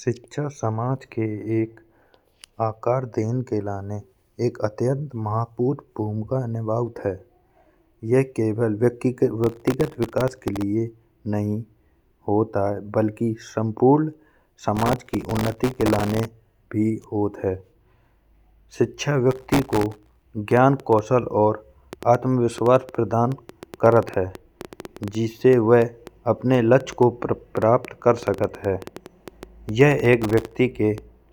शिक्षा समाज के एक आकार देने के लिए एक अत्यंत महत्वपूर्ण भूमिका निभावत है। यह केवल व्यक्तिगत विकास के लिए नहीं होती है बल्कि संपूर्ण समाज की उन्नति के लिए भी होती है। शिक्षा व्यक्ति को ज्ञान, कौशल और आत्मविश्वास प्रदान करत है। जिससे वह अपने लक्ष्य को प्राप्त कर सकत है यह एक व्यक्ति के